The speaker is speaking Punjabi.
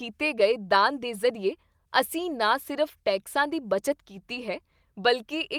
ਕੀਤੇ ਗਏ ਦਾਨ ਦੇ ਜ਼ਰੀਏ, ਅਸੀਂ ਨਾ ਸਿਰਫ਼ ਟੈਕਸਾਂ ਦੀ ਬੱਚਤ ਕੀਤੀ ਹੈ ਬਲਕਿ ਇੱਕ